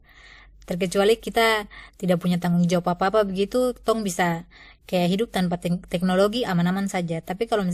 terkecuali kita tidak punya tanggung jawab apa apa begitu tong bisa kaya hidup tanpa teng-teknologi aman aman saja tapi kalo